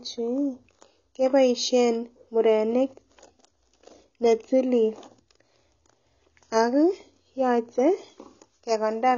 keboisien murenik netilil ako yoche kekonor